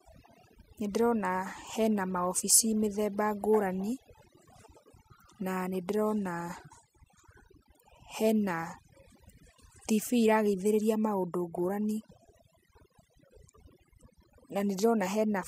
Nĩndĩrona hena maobici mĩthemba ngũrani, na nĩndĩrona hena TV iragathĩrĩria maũndũ ngũrani na nĩndĩrona hena